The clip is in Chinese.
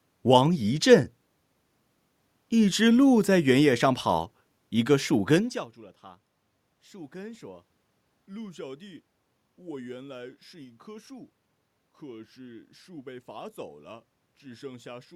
王一震。一只鹿在原野上跑，一个树根叫住了它。树根说：“鹿小弟，我原来是一棵树，可是树被伐走了，只剩下树